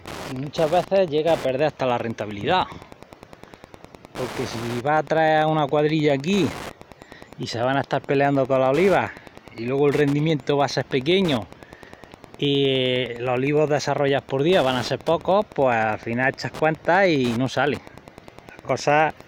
muchas veces llega a perder hasta la rentabilidad. Porque si va a traer una cuadrilla aquí y se van a estar peleando con la oliva y luego el rendimiento va a ser pequeño y eh, los olivos desarrollados por día van a ser pocos, pues al final echas cuentas y no sale. Las cosas